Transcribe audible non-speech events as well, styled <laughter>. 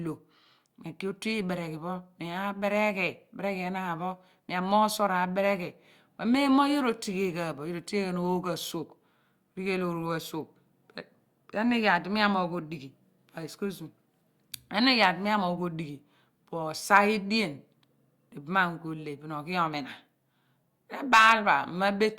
mi ka otu iibereghi pho mi abereghi bereghi enaan pho mi moor suor abereghi mem mo yoor ro tighel gha bo yoor ro tighel ghan oogh asuogh ri ghul rogh asuogh enon iyar di mi amogh odighi <noise> enon iyar di mi amogh odighi po usa edien di ibamanmuuny ko leh bin oghi omina rebal pha mi ma betenu